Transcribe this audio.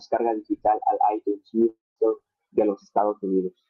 descarga digital al iTunes Music Store de los Estados Unidos.